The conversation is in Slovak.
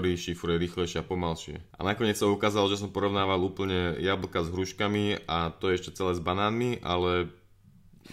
šifr je rýchlejšie a pomalšie. A nakoniec sa ukázalo, že som porovnával úplne jablka s hruškami a to ešte celé s banánmi, ale